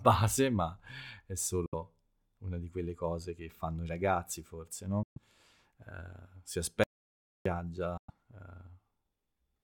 base, ma è solo una di quelle cose che fanno i ragazzi forse, no? Eh, si aspetta spiaggia eh,